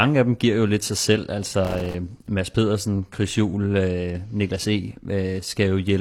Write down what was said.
mange af dem giver jo lidt sig selv. Altså øh, Mads Pedersen, Chris Juhl, øh, Niklas E. Øh, skal jo